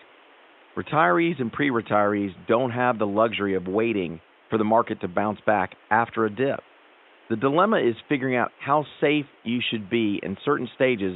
Retirees and pre retirees don't have the luxury of waiting for the market to bounce back after a dip. The dilemma is figuring out how safe you should be in certain stages